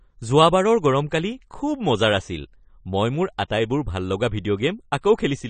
যোৱাবাৰৰ গৰমকালি খুব মজাৰ আছিল। মই মোৰ আটাইবোৰ ভাল লগা ভিডিঅ' গে'ম আকৌ খেলিছিলোঁ।